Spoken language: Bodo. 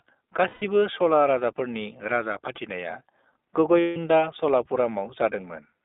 गासिबो चोला राजाफोरनि राजा फाथिनाया गंगईकोंडा चोलपुरमाव जादोंमोन।